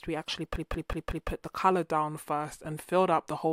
we actually put the color down first and filled up the whole